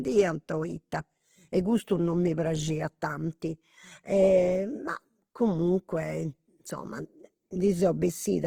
o ita. E custu non mi praxiat tanti. Ma comunque, insoma, ndi seu bessida